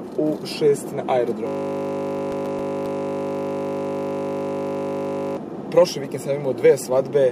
u 6 na aerodrom. prošli vikend sam imao dve svadbe, e,